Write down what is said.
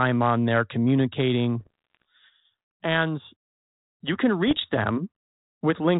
time on there communicating and you can reach them with